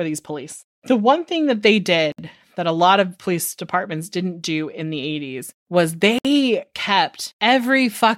these police the one thing that they did that a lot of police departments didn't do in the 80s was they kept every